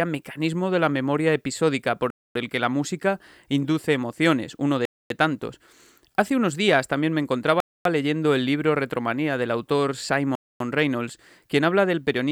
mecanismo de la memoria episódica, por el que la música induce emociones, uno de tantos. Hace unos días también me encontraba leyendo el libro Retromanía del autor Simon Reynolds, quien habla del